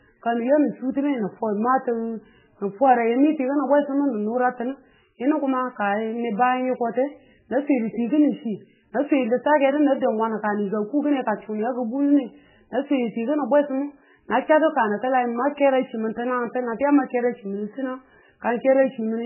ka ni ya ni switemung e na fwang ma tun na fware yi ti kini bwesimu nin nura tinun yini ka ne bayeni kwate nan swedu tikini shi, nan swedu sakedu nan dadu mwan ka ni ka kung kan chune yaka bung e nan swedu kini bwesimu nan chadu ka ni kileng ma kere shi min tinan, kan kereng chi mine